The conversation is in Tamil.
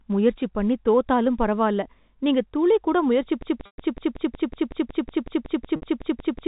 முயற்சி பண்ணித் தோத்தாலும் பரவால்ல. நீங்க துளி கூட முயற்சி